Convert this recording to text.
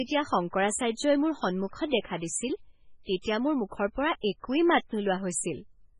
যেতিয়া শংকৰাচাৰ্য্যই মোৰ সন্মুখত দেখা দিছিল তেতিয়া মোৰ মুখৰ পৰা একোৱেই মাত নোলোৱা হৈছিল।